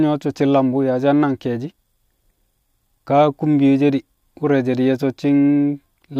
nyu̱wo̱ so̱ shi̱ mlam bu̱, yaa shi̱ yang nang ke̱e̱shi̱, ka kumyo di̱, wu̱re̱ she̱ di̱ nye̱ so̱ shi̱